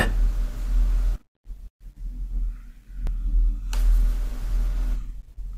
è.